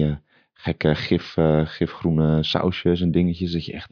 eh, gekke gif, eh, gifgroene sausjes en dingetjes. Dat je echt denkt